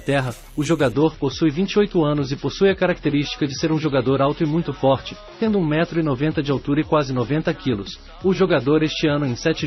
Inglaterra. O jogador possui 28 anos e possui a característica de ser um jogador alto e muito forte, tendo 1,90m de altura e quase 90 kg. O jogador este ano em 7